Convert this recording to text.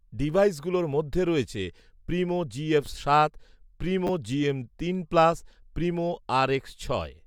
device গুলোর মধ্যে রয়েছে প্রিমো জিএফ সাত , প্রিমো জিএম তিন প্লাস, প্রিমো আর এক্স ছয়